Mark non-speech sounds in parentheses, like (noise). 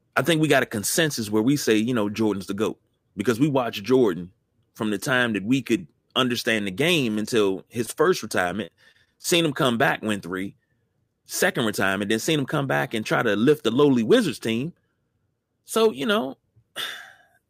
I think we got a consensus where we say, you know, Jordan's the GOAT because we watch Jordan from the time that we could understand the game until his first retirement. Seen him come back, win three, second retirement, then seen him come back and try to lift the lowly Wizards team. So, you know, (sighs)